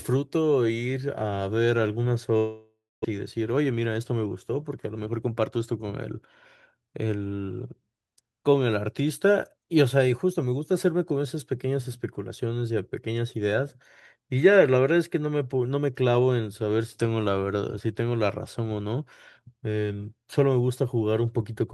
disfruto ir a ver algunas y decir, oye, mira, esto me gustó, porque a lo mejor comparto esto con el, el, con el artista. Y, o sea, y justo me gusta hacerme con esas pequeñas especulaciones y a pequeñas ideas. Y ya, la verdad es que no me, pu- no me clavo en saber si tengo la verdad, si tengo la razón o no. El- solo me gusta jugar un poquito